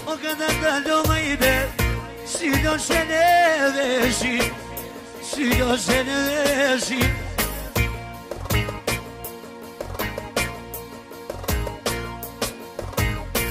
Si do se në dhesi Si do se në dhesi